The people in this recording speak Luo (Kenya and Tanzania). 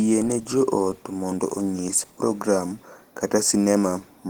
Yie ne jo ot mondo onyis program kata sinema